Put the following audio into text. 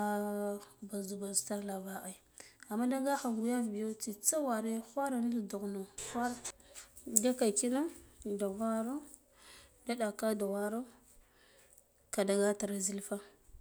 bazu zitar lava ai amma ghakha da guyarbiyo tsitsa ware ghwara ngik dughuno ghwara da kwarkino da varo da ɗaka dughwara kata gat zilfa